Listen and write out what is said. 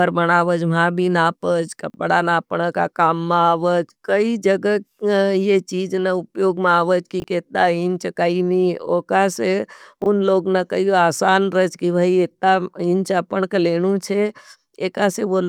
घर बनावज, भाभी नापज, कपड़ा नापण का काम मा आवज। कई जग ये चीज़न उप्योग मा आवज की केता हिंच काईनी। ओकासे उन लोगन काई आसान रज की भाई इता हिंच आपन का लेनु छे। एकासे वो